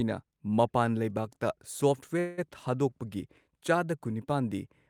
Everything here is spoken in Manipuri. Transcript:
ꯑꯣꯏꯅ ꯃꯄꯥꯟ ꯂꯩꯕꯥꯛꯇ ꯁꯣꯐ꯭ꯠꯋꯦꯌꯔ ꯊꯥꯗꯣꯛꯄꯒꯤ ꯆꯥꯗ ꯀꯨꯟꯅꯤꯄꯥꯟꯗꯤ